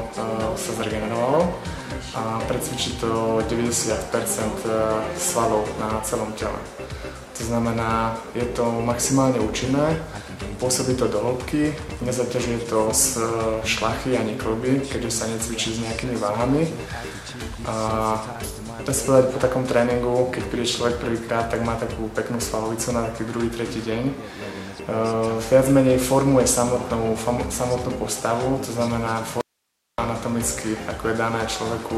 e, sa zregenerovalo a precvičí to 90 e, svalov na celom tele. To znamená, je to maximálne účinné, pôsobí to do hĺbky, nezaťažuje to z e, šlachy ani kloby, keďže sa necvičí s nejakými váhami a dá sa povedať po takom tréningu, keď príde človek prvýkrát, tak má takú peknú svalovicu na taký druhý, tretí deň. Uh, viac menej formuje samotnú, samotnú postavu, to znamená formuje anatomicky, ako je dané človeku